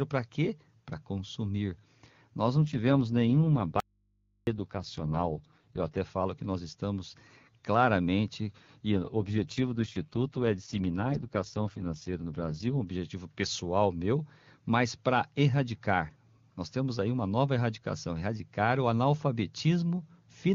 para quê? Para consumir. Nós não tivemos nenhuma educacional. Eu até falo que nós estamos claramente, e o objetivo do Instituto é disseminar a educação financeira no Brasil, um objetivo pessoal meu, mas para erradicar. Nós temos aí uma nova erradicação, erradicar o analfabetismo